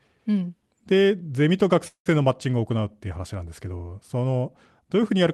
うん、で、ゼミと学生のマッチングを行うっていう話なんですけど、その、どういうふうにやる